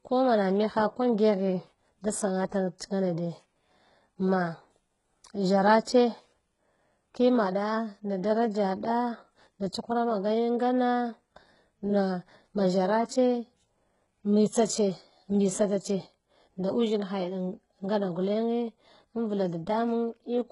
Ko mana mihah kwandqeghe da sangatach ngama dai ma ʒsharach kimaɗa nda daraɗa nda chuhura magayang ngama na ma ʒshara che mithsa che mbitsatache nda uʒshinha yang ngama gulenge invla dadanyang ngama gulenge invla dadamang